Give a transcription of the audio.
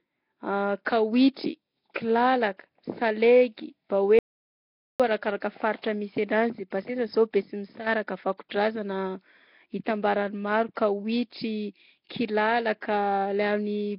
kawitry, kilalaka, salegy, bawejy, arakaraka faritra misy anazy, basesa zao besimisaraka, vakodrazana itambaran'ny maro, kawitry, kilalaka, lay any